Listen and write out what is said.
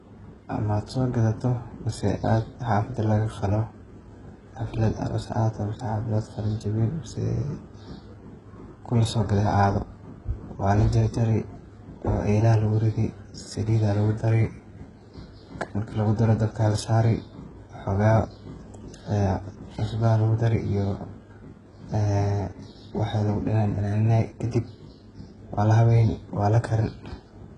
ama aad sogadato mase aad xafada lagaqalo xaflad aross ha axaato mse xaflad qalinjawin, mse kulaso gade ha xaado waa lajarjari oo eela laguridi saliid aa lagudari marki lagudaro dabka lasari waxooga cusba aya lagudari waxoga ee iyo waxi lagu danan danaaninay kadib waalaxaweyni waa walakarin .